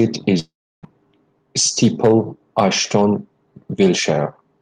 is Steeple Ashton, Wiltshire.